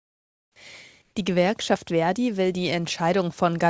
Die Gewerkschaft Verdi will die Entscheidung von